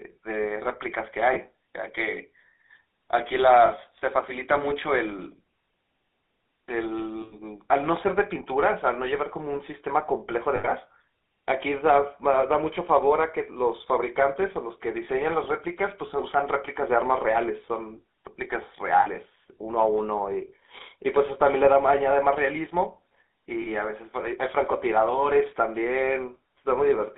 de réplicas que hay, ya que aquí las, se facilita mucho el, el... Al no ser de pinturas, al no llevar como un sistema complejo de gas Aquí da, va- da mucho favor a que los fabricantes o los que diseñan las réplicas, pues usan réplicas de armas reales, son réplicas reales, uno a uno, y, y pues eso también le da, añade más realismo, y a veces fr- hay francotiradores también, está muy divertido,